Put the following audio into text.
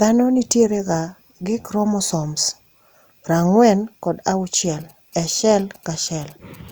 Dhano nitierega gi chromosomes prang`wen kod auchiel e cell kacell.